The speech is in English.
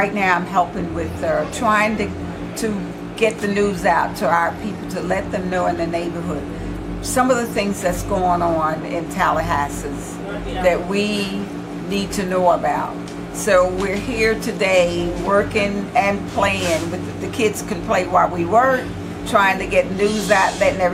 right now I'm helping with uh, trying to, to get the news out to our people to let them know in the neighborhood some of the things that's going on in Tallahassee that we need to know about. So we're here today working and playing. With the, kids can play while we work, trying to get news out, letting